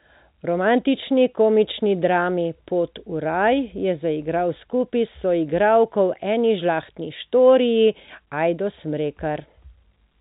V romantični komični drami Pot v raj je zaigral skupaj s soigralko v Eni žlahtni štoriji Ajdo Smrekar.